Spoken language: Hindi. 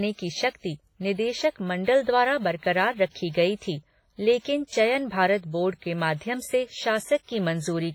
की शक्ति निदेशक मंडल द्वारा बरकरार रखी गई थी, लेकिन चयन भारत बोर्ड के माध्यम से शासक की मंजूरी